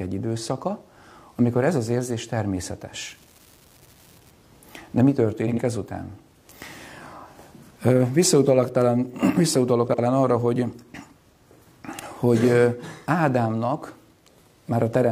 egy időszaka, amikor ez az érzés természetes. De mi történik ezután? Visszautalok talán, visszautalok talán arra, hogy, hogy Ádámnak már a